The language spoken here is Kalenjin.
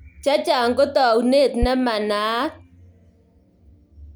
Chechang ko taunet ne manaat.